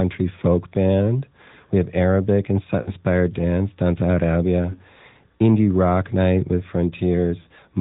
country folk band. We have Arabic inspired dance, Danza Arabia, indie rock night with Frontiers, My